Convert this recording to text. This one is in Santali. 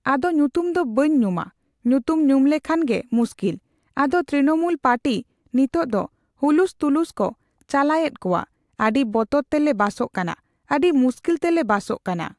ᱟᱫᱚ ᱧᱩᱛᱩᱢ ᱫᱚ ᱵᱟᱹᱧ ᱧᱩᱢᱟ᱾ ᱧᱩᱛᱩᱢ ᱧᱩᱢ ᱞᱮᱠᱷᱟᱱ ᱜᱮ ᱢᱩᱥᱠᱤᱞ᱾ ᱟᱫᱚ ᱛᱨᱤᱱᱢᱩᱞ ᱯᱟᱴᱤ ᱱᱤᱛᱳᱜ ᱫᱚ ᱦᱩᱞᱩᱥᱼᱛᱩᱞᱩᱥ ᱠᱚ ᱪᱟᱞᱟᱮᱫ ᱠᱟᱱᱟ᱾ ᱟᱰᱤ ᱵᱚᱛᱚᱨ ᱛᱮᱞᱮ ᱵᱟᱥᱚᱜ ᱠᱟᱱᱟ᱾ ᱟᱹᱰᱤ ᱢᱩᱥᱠᱤᱞ ᱛᱮᱞᱮ ᱵᱟᱥᱚᱜ ᱠᱟᱱᱟ᱾